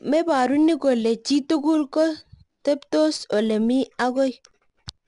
Meporu ni kole chi tugul ko teptos olemii akoi.